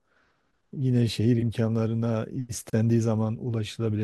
yine şehir imkanlarına istendiği zaman ulaşılabilecek.